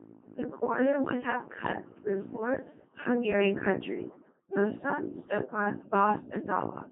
The corridor would have cut through four Hungarian counties, Moson, Sopron, Vas and Zala.